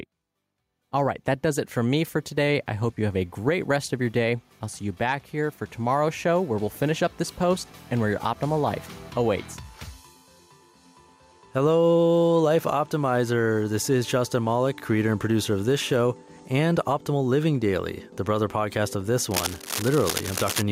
All right, that does it for me for today. I hope you have a great rest of your day. I'll see you back here for tomorrow's show where we'll finish up this post and where your optimal life awaits. Hello, Life Optimizer. This is Justin Malik, creator and producer of this show and Optimal Living Daily, the brother podcast of this one. Literally, I'm Dr.